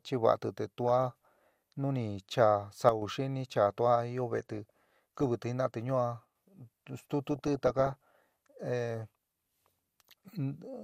kachiva'ati te tuá nu ni chaá sau xi ni chaa, tua io ve'eti, kiwiti jin´a'ati ñua te stututi taka,